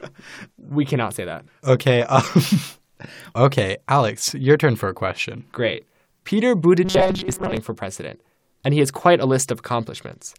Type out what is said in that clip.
we cannot say that. Okay. Um, okay, Alex, your turn for a question. Great. Peter Buttigieg is running for president, and he has quite a list of accomplishments.